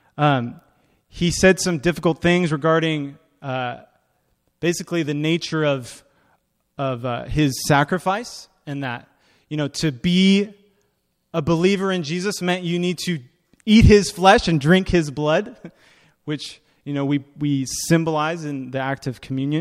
um, he said some difficult things regarding uh, basically the nature of, of uh, his sacrifice, and that, you know, to be a believer in Jesus meant you need to eat his flesh and drink his blood, which you know, we, we symbolize in the act of communion.